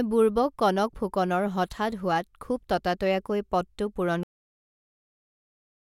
বুৰ্বক কনক ফুকনৰ হঠাৎ হোৱাত খুব ততাতৈয়াকৈ পদটো পূৰণ